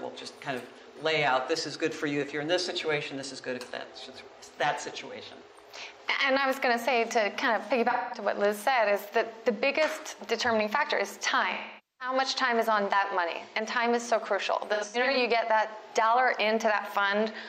we'll just kind of lay out, this is good for you if you're in this situation, this is good if that's that situation. And I was going to say, to kind of piggyback what Liz said, is that the biggest determining factor is time, much time is on that money. And time is so crucial. The sooner you get that dollar into that fund,